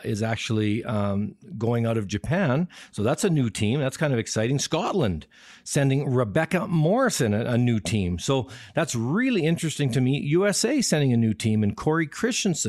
is actually um, going out of Japan. So that's a new team. That's kind of exciting. Scotland sending Rebecca Morrison, a, a new team. So that's really interesting to me. USA sending a new team and Cory Christensen.